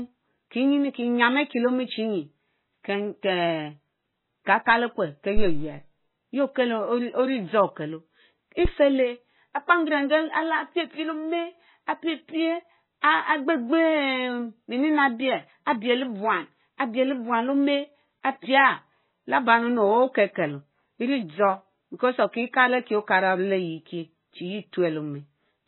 kiyam akie-lemo Chingie, Kákál okué ké yuel-yuel yiokelo keridzor okelo felée Akpongere-nge apiepiele ome, apiepie Agbegbe lé omé, Agbegbe bi-nena-abie Abielo-buán, Abielo buan lemo apia laba O'gekelo Eridzor because of Kie kal akie-okara Orileyeki Chi-yie-Etuelemo,